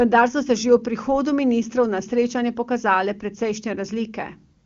Vendar so se že ob prihodu ministrov na srečanje pokazale precejšnje razlike.